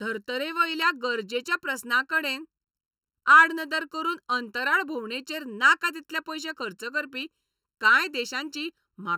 धर्तरेवयल्या गरजेच्या प्रस्नांकडेनआडनदर करून अंतराळ भोवंडेचेर नाका तितले पयशे खर्च करपी कांय देशांची म्हाका